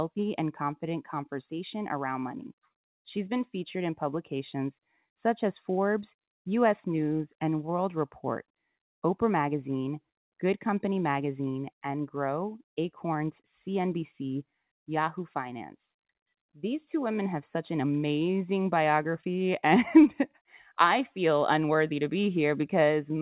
healthy and confident conversation around money. She's been featured in publications such as Forbes, U.S. News and World Report, Oprah Magazine, Good Company Magazine, and Grow, Acorns, CNBC, Yahoo Finance. These two women have such an amazing biography, and I feel unworthy to be here because